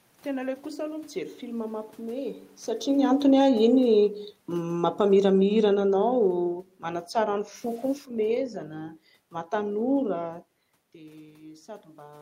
Tena aleoko kosa aloha mijery film mampiomehy e, satria ny antony a iny mampamiramirana anao, manatsara ny fo koa ny fiomehezana, mahatanora dia sady mba